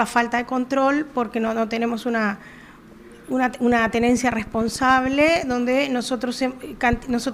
falta de control, porque no tenemos una una, tenencia responsable donde nosotros, nosotros